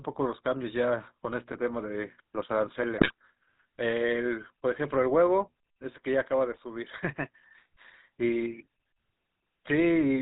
poco los cambios ya con este tema de los aranceles. El, por ejemplo, el huevo, ese que ya acaba de subir. Y sí,